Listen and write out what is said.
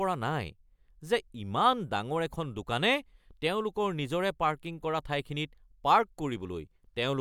পৰা নাই যে ইমান ডাঙৰ এখন দোকানে তেওঁলোকৰ নিজৰে পাৰ্কিং কৰা ঠাইখিনিত পাৰ্ক কৰিবলৈ